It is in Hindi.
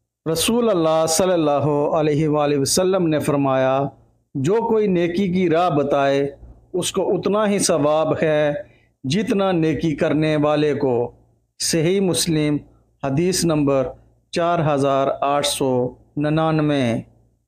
रसूल अल्लाह सल्लल्लाहु अलैहि वसल्लम ने फरमाया जो कोई नेकी की राह बताए उसको उतना ही सवाब है जितना नेकी करने वाले को सही मुस्लिम हदीस नंबर चार हज़ार आठ सौ नन्यानवे